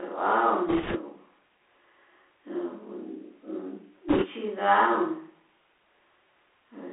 xrar'uan unesu uchiga